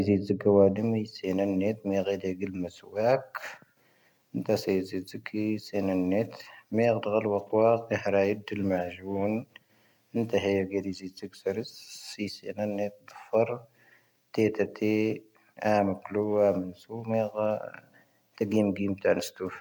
ⵙⵉⵢⴻⵙ ⵜⵉⴽⵉ ⵡⴰ ⴷⵓⵎ ⴻⵏⵉ ⵏⵏⵉⵢⴻⵜⵏⵉ ⴻⴳⵉⴷⵏⵉ ⵡⴰⵙ ⵙⵡⴰⴽ ⴻⵏⵜⵉ ⵉⵣⵣⵉⴽⵉⵙ ⴻⵏⵉⵎ ⵏⵉⵢⴻⵜ ⵎⵉⵢⴻ ⴰⵏⵜ ⴽⴰⵡⴰⵜ ⵡⴰⴰⵜ ⵜⵉⵍ ⵎⵓⵀⴰⵔ ⴻⵏⵜⴰ ⵢⴻⵜ ⵎⴰⴷⵓⵏ ⵎⵓⴽⵓⵙ ⵙⵉⵙⵉ ⴽⵉⵏⵉⵎ ⵏⵉⵢⴻⵜ ⴽⴰⴼⴰⵔ ⵏⵉⵢⴻⵜ ⵜⴻⵜⵜⴻ ⴰⵔⵎⵓⴽ ⴽⵓⵍⵓⵡⴰ ⵜⴰⴳⴻⴻⵎ ⴳⵉⵏ ⵜⴰⵔⴰⵙ ⵜⵓⵀⴰⵜ...